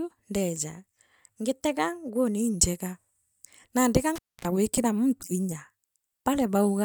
ndeeja, ngitega nguu ni injega nandi gankwenda gwikira muntu inya baria baugaa